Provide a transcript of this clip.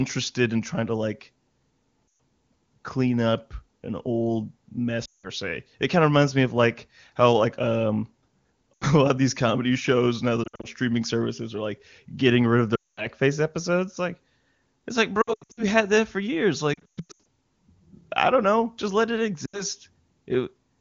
interested in trying to like clean up an old mess se. It kind of reminds me of like how like um a lot of these comedy shows now that are on streaming services are like getting rid of their blackface episodes. Like it's like, bro, you had that for years. Like just I don't know, just let it exist. It